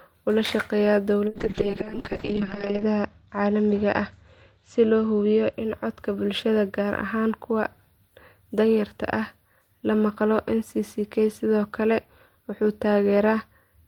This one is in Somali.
ula shaqeeyaa dowlad deegaanka iyo hay’adaha caalamiga ah si loo hubiyo in codka bulshada gaar ahaan kuwa danyarta ah la maqlo ncck sidoo kale wuxuu taageeraa